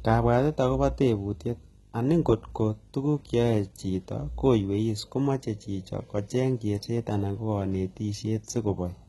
Kabwatet agobo tebutiet,'' ani ngot ko''Tuguk cheyoe chito koyweis komoche chichok kocheng cherset anan ko konetishiet sikoboi.